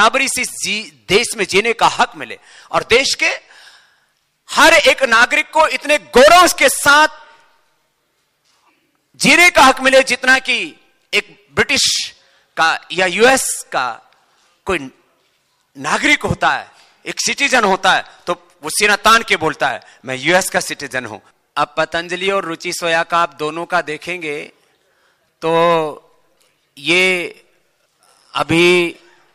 बराबरी से जी, देश में जीने का हक मिले और देश के हर एक नागरिक को इतने गौरव के साथ जीने का हक मिले जितना कि एक ब्रिटिश का या यूएस का कोई नागरिक होता है एक सिटीजन होता है तो वो सीना तान के बोलता है मैं यूएस का सिटीजन हूं अब पतंजलि और रुचि सोया का आप दोनों का देखेंगे तो ये अभी